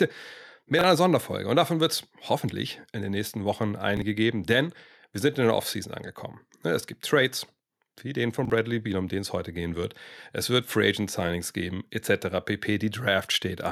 mit einer Sonderfolge. Und davon wird es hoffentlich in den nächsten Wochen einige geben, denn wir sind in der Offseason angekommen. Es gibt Trades, wie den von Bradley Beal, um den es heute gehen wird. Es wird Free Agent Signings geben, etc. pp. Die Draft steht